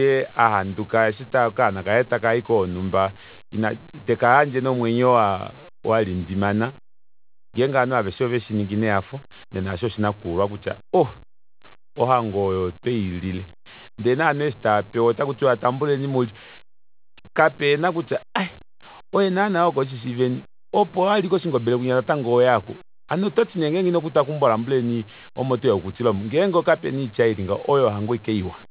ahanduka eshi okaana kaye takayi koonumba itekayandje nomwenyo walindimana ngenge ovanhu aveshe oveshiningi nehafo otakutiwa ohoo ohango oyo otweilile ndee novanhu eshi taapewa tambuleni mulye pehana kutya ai oye naana oo wokoo shishiiveni opo wali koshingobele natango oweya omu hano ototi ngenge inokuta keumbo leni omo toya ukutile omu ngenge kapena oitya ili ngaho oyo ohango ashike iwa